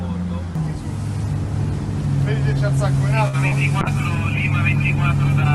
bordo vedi che c'è un sacco in alto Lima 24, Lima 24 da